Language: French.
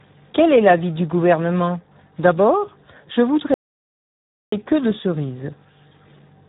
Quel est l’avis du Gouvernement ? D’abord, je voudrais les queues de cerises.